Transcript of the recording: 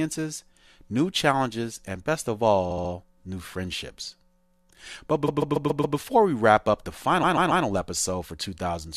new challenges, and best of all, new friendships. But before we wrap up the final episode for 2023,